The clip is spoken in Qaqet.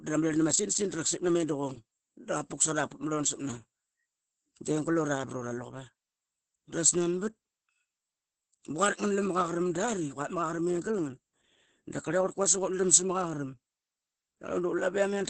mrirl nmasinsin dra quasik nmedquing drang ip puk sava vuk pat ma Rlonspna de glura vrura luquva dra snan bat ba quaritk ngalu ma Qaqaram yiai drasil quasik yian drlam sma Qaqaram